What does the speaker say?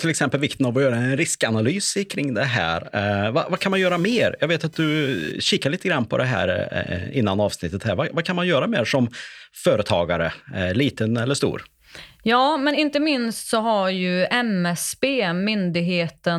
till exempel vikten av att göra en riskanalys kring det här. Eh, vad, vad, kan man göra mer? Jag vet att du kikade lite grann på det här eh, innan avsnittet. här. Vad, vad, kan man göra mer som företagare, eh, liten eller stor? Ja, men inte minst så har ju MSB, Myndigheten